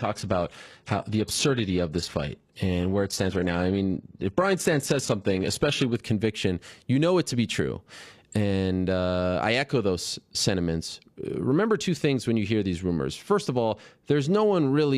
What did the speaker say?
talks about how the absurdity of this fight and where it stands right now. I mean, if Brian Stans says something, especially with conviction, you know it to be true. And uh, I echo those sentiments. Uh, remember two things when you hear these rumors. First of all, there's no one really